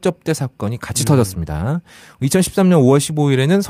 성접대 사건이 같이 음. 터졌습니다. 2013년 5월 15일에는